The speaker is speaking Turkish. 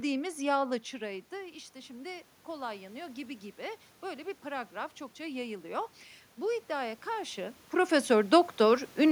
bildiğimiz yağlı çıraydı. İşte şimdi kolay yanıyor gibi gibi böyle bir paragraf çokça yayılıyor. Bu iddiaya karşı Profesör Doktor